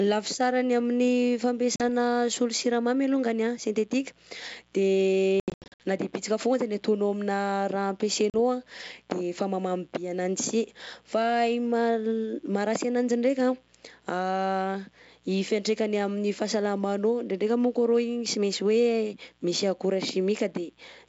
Lafi-tsarany amin'ny fampesana solon-tsiramamy alongany a sententika de na de bitika fogna azany ataonao amina raha ampesenao a de efa mamamy by ananjy sy fa igny ma- maha ratsy ananjy ndreka a fentrekan'ny amin'ny fahasalamanao ndrendreka moko arao igny tsy mentsy hoe misy akora chimique de